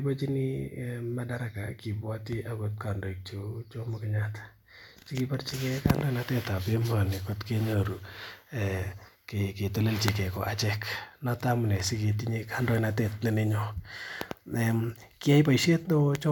kibwoti akot kandoik cheuu akoth jomo Kenyatta chekibor chike kandoinatet noton sikonyorchike kiayai boisiet neoo